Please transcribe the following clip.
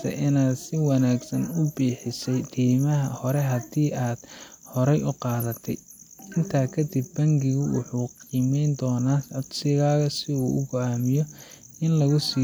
inaad si wanaagsan u bixisay deymaha hore haddii aad horey u qaadatay. Intaa kadib, bangigu wuxuu qiimeyn doonaa codsigaaga si uu u go'aamiyo in lagu siiyo